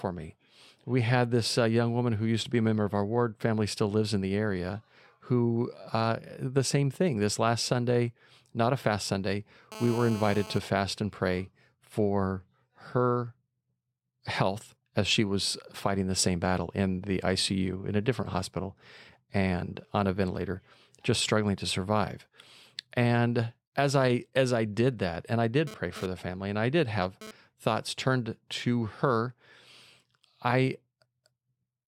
for me. We had this uh, young woman who used to be a member of our ward. Family still lives in the area who uh, the same thing. This last Sunday, not a fast Sunday, we were invited to fast and pray for her health as she was fighting the same battle in the ICU in a different hospital and on a ventilator, just struggling to survive. And as I as I did that, and I did pray for the family, and I did have thoughts turned to her, I